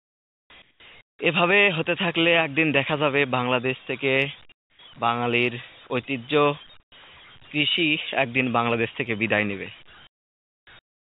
এভাবে হতে থাকলে একদিন দেখা যাবে বাংলাদেশ থেকে বাঙালির ঐতিহ্য কৃষি একদিন বাংলাদেশ থেকে বিদায় নেবে